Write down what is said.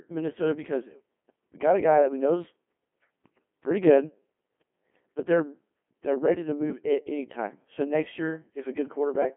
Minnesota because we got a guy that we know's pretty good, but they're they're ready to move at any time. So next year, if a good quarterback